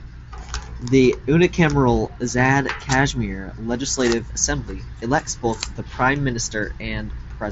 The unicameral Azad Kashmir Legislative Assembly elects both the Prime Minister and